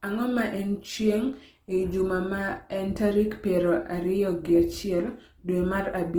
Ang'o ma en chieng' ei juma ma en tarik piero ariyo gi achiel dwe mar